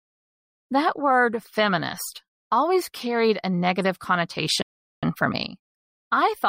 That word feminist always carried a negative connotation for me. I